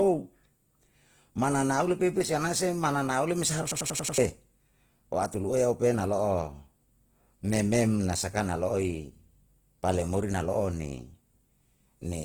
sou. Mananu lepepe se anase mananu me le harus utulu'e, oatulu'e nalo'o. Mem mem na saka nalo'oi palemuri nalo'o ni